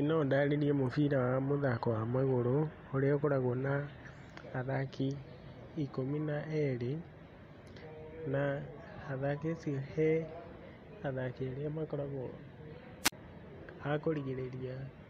no ndarĩrĩrie mũbira wa mũthako wa magũrũ, ũrĩa ũkoragwo na athaki ikũmi na erĩ. Na athaki acio, he athaki arĩa makoragwo akũrigĩrĩria